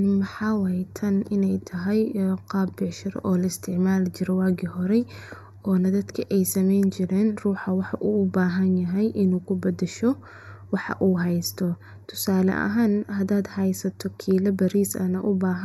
Waxaa waye tan inaay tahay qaab becshira oo la isticmaali jiray waagi hore, oona dadka aay sameyni jireen, ruuxa waxa uu ubahan yahay inuu kubadasho waxa uu haysto, tusaale ahaan hadaad haysato kila bariis aana ubahan